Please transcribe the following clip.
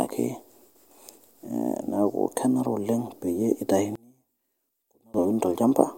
neaku kenare oleng peiye eiteyuni kuna tokitin te lchamba